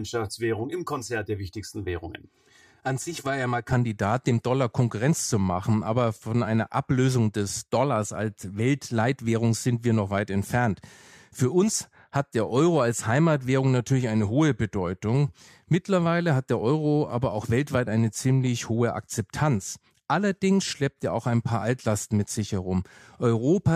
Gemeinschaftswährung im Konzert der wichtigsten Währungen? An sich war er mal Kandidat, dem Dollar Konkurrenz zu machen, aber von einer Ablösung des Dollars als Weltleitwährung sind wir noch weit entfernt. Für uns hat der Euro als Heimatwährung natürlich eine hohe Bedeutung. Mittlerweile hat der Euro aber auch weltweit eine ziemlich hohe Akzeptanz. Allerdings schleppt er auch ein paar Altlasten mit sich herum. Europa